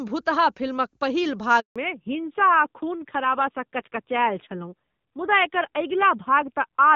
भुतहा फिल्मक पहिल भागमे हिंसा आ खून खराबासँ कचकचायल छलहुँ मुदा एकर अगिला भागतँ आर